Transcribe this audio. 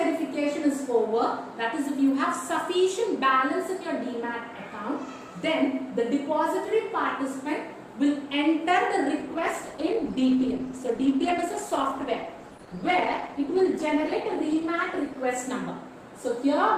verification is over, that is if you have sufficient balance in your DMAT account, then the depository participant will enter the request in DPM. So DPM is a software where it will generate a remat request number. So here